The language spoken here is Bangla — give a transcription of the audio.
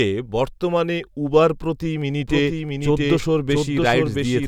বর্তমানে ঊবার প্রতি মিনিটে চোদ্দশোর বেশি রাইডস দিয়ে